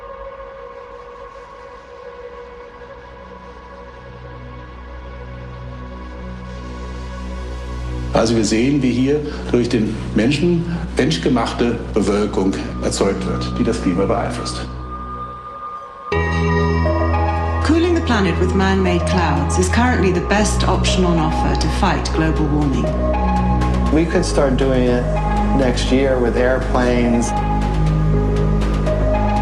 Also wir sehen, wie hier durch den Menschen menschgemachte Bewölkung erzeugt wird, die das Klima beeinflusst. Cooling the planet with man-made clouds is currently the best option on offer to fight global warming. We could start doing it next year with airplanes.